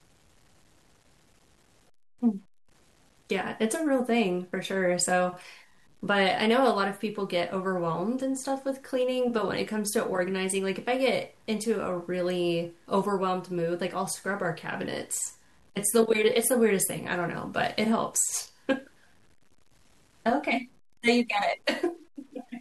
Mhm. Yeah, it's a real thing for sure. So But I know a lot of people get overwhelmed and stuff with cleaning, but when it comes to organizing, like if I get into a really overwhelmed mood, like I'll scrub our cabinets. It's the weird, it's the weirdest thing. I don't know, but it helps. Okay, so you get it.